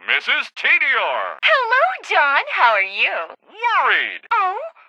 Mrs. Tediore. Hello, John. How are you? Worried. Oh?